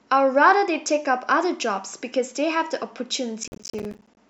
I'd rather they take up other jobs because they have the opportunity to